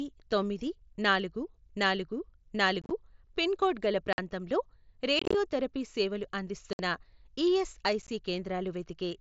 తొమ్మిది నాలుగు నాలుగు నాలుగు పిన్ కోడ్ గల ప్రాంతంలో రేడియోథెరపీ సేవలు అందిస్తున్న ఈఎస్ఐసి కేంద్రాలు వెతికే